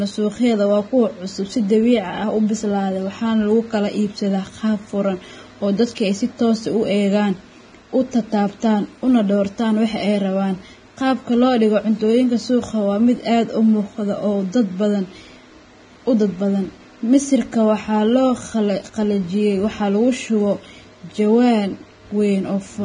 suuqyada waa kuwo cusub, si dabiici ah u bislaaday, waxaana lagu kala iibsadaa qaab furan oo dadku ay si toos ah u eegaan, u taabtaan, una doortaan waxa ay rabaan. Qaabka loo dhigo cuntooyinkan suuqa waa mid aad u muuqda oo dadban: Misirka oo la qalajiyey waxaa lagu shubaa jawaan weyn oo